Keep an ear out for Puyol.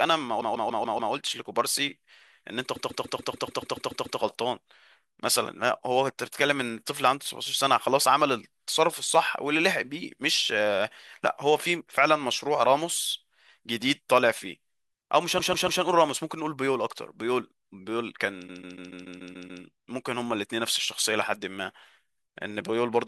انا ما قلتش لكوبارسي ان انت غلطان مثلا لا، هو انت بتتكلم ان الطفل عنده 17 سنه خلاص عمل التصرف الصح واللي لحق بيه مش آه، لا هو في فعلا مشروع راموس جديد طالع فيه او مش هنقول راموس ممكن نقول بيول اكتر بيول بيول كان ممكن هما الاتنين نفس الشخصيه لحد ما ان بيول برضو